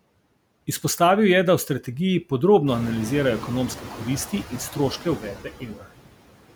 Izpostavil je, da v strategiji podrobno analizirajo ekonomske koristi in stroške uvedbe evra.